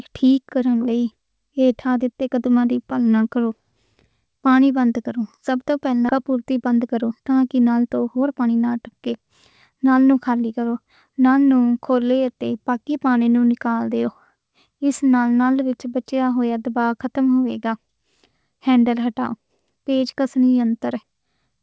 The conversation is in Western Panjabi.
ٹھیک کرن لئی کٹھی سامان دی تیاری کرو۔ پانی بند کرو، سب توں پہلاں سپلائی بند کرو۔ تان کہ ہور نال پانی ہور نہ ٹپکے۔ نل نوں خالی کرو، نل نوں کھولو اتے باقی پانی نوں نکلن دیو۔ اس نال نال اندر بچیا ہوا دباؤ ختم ہو جائے گا۔ ہینڈل ہٹاؤ، پیچ کس یا